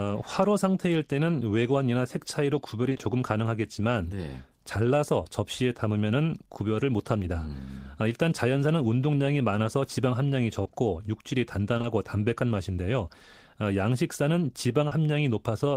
화로 상태일 때는 외관이나 색 차이로 구별이 조금 가능하겠지만 네. 잘라서 접시에 담으면은 구별을 못 합니다. 음. 아, 일단 자연산은 운동량이 많아서 지방 함량이 적고 육질이 단단하고 담백한 맛인데요. 아, 양식산은 지방 함량이 높아서